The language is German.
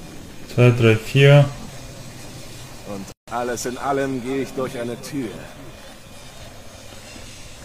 2, 3, 4. Und alles in allem gehe ich durch eine Tür.